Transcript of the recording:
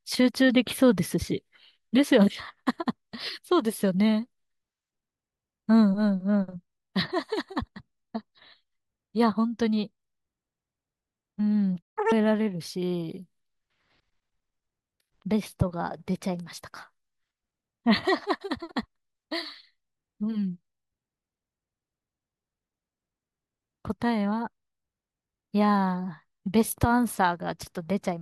集中できそうですし。ですよね。そうですよね。うんうんうん。あいや、本当に。うん、覚えられるし、ベストが出ちゃいましたか。うん、答えは、いやー、ベストアンサーがちょっと出ちゃい